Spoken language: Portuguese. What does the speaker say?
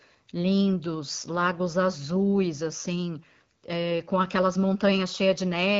lindos, lagos azuis, assim, é, com aquelas montanhas cheias de